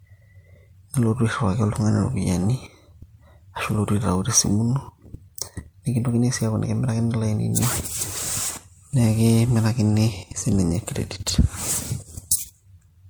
nilotu airriwaki oltung'ani iropiyiani ashu ilotu aitau tesimu ino nikintokini sii aaku nikimiraini ilainini nekimirakini sininye credit.